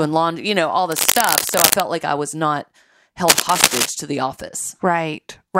doing laundry, you know, all this stuff. So I felt like I was not held hostage to the office. Right,